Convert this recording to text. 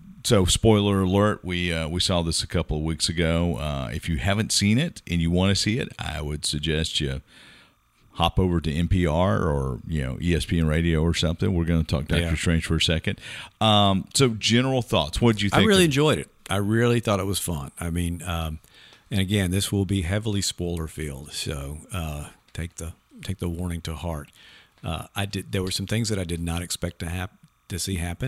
so spoiler alert we uh, we saw this a couple of weeks ago uh, if you haven't seen it and you want to see it i would suggest you hop over to npr or you know espn radio or something we're going to talk dr yeah. strange for a second um, so general thoughts what did you think i really of- enjoyed it I really thought it was fun. I mean, um, and again, this will be heavily spoiler filled, so uh, take the take the warning to heart. Uh, I did. There were some things that I did not expect to happen to see happen.